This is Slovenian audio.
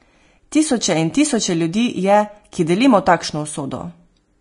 Tisoče in tisoče ljudi je, ki delimo takšno usodo.